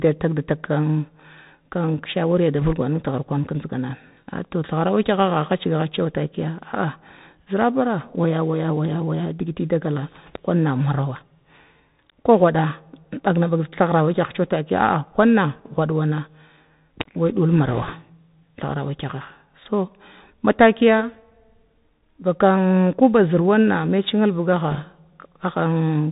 tagdatag kan kan shawari kan davilga nih tigir kun kinzigana aito thigara wakagaga ciga gaciga ciwa takiya, a'a zərabarah waya waya waya digiti dagala marawa, ku guda bagna ba thigara wakagaga kunna guɗwana wai dul marawa thigara wakagaga, so mata kiya ko ba kan zər wanna mai cinglbigaga agga